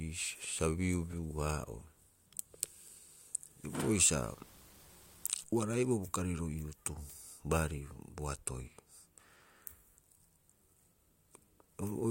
iisii sa biubiu- haa'ohe. Hioko'i sa ubaraibo bo kariro youth baari boatoi. Oru